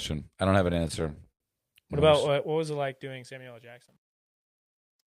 question. I don't have an answer. What, what about was, what was it like doing Samuel L. Jackson? Oh